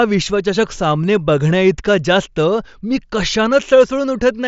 विश्वचषक सामने बघण्याइतका जास्त मी कशानंच सळसळून उठत